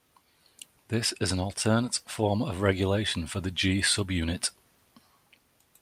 This is an alternate form of regulation for the G subunit.